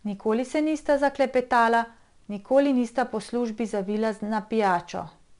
Nikoli se nista zaklepetala, nikoli nista po službi zavila na pijačo.